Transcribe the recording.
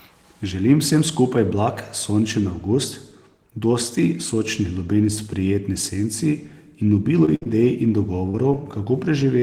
Želim vsem skupaj blag sončen avgust, dosti sočnih lubenic v prijetni senci in obilo idej in dogovorov, kako preživeti